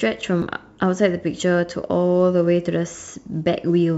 stretch from outside the picture to all the way to the back wheel